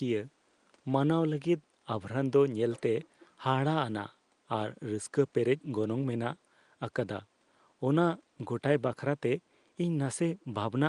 ᱠᱤᱭᱟᱹ ᱢᱟᱱᱟᱣ ᱞᱟᱹᱜᱤᱫ ᱟᱵᱷᱨᱟᱱ ᱫᱚ ᱧᱮᱞᱛᱮ ᱦᱟᱦᱟᱲᱟᱜ ᱟᱱᱟᱜ ᱟᱨ ᱨᱟᱹᱥᱠᱟᱹ ᱯᱮᱨᱮᱡ ᱜᱚᱱᱚᱝ ᱢᱮᱱᱟᱜ ᱟᱠᱟᱫᱟ ᱚᱱᱟ ᱜᱚᱴᱟᱭ ᱵᱟᱠᱷᱨᱟᱛᱮ ᱤᱧ ᱱᱟᱥᱮ ᱵᱷᱟᱵᱽᱱᱟ